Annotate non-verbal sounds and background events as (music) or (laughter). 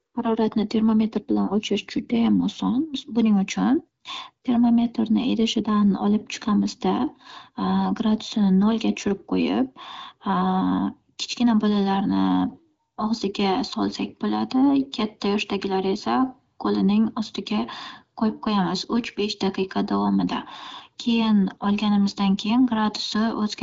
Haroratni termometr bilan o'lchash judayam oson. Buning uchun termometrni idishidan olib chiqamizda, (hesitation) gradusini nolga tushirib qo'yib, (hesitation) kichkina bolalarni og'ziga solsak bo'ladi, katta yoshdagilari esa qo'lining ostiga qo'yib qo'yamiz. Uch-besh daqiqa davomida. Keyin-olganimizdan keyin gradusi